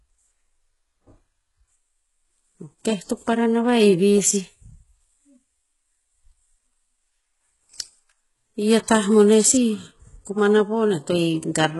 o keh to parana vaheve sih. I a tah bone si koman a von, eo to he, garan